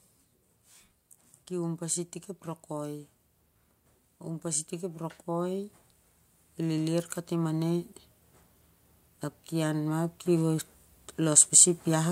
kiwum pa si tik ep rokoi i lilir katim an neh ap kian ma ki los pasi ep iah